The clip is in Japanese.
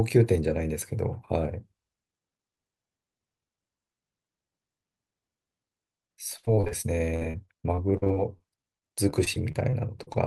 級店じゃないんですけど、はい。そうですね。マグロ尽くしみたいなのとか、